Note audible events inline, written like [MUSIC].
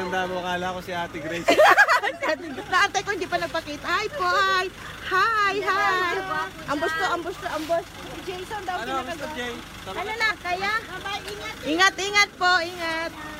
ng Davao, kala ko si Ate Grace. [LAUGHS] si Ate Naantay ko, hindi pa nagpakita. Hi po, hi! Hi, hi! Ambos to, ambos to, ambos. Jason daw ano, Ano na, kaya? Ingat, ingat po, ingat.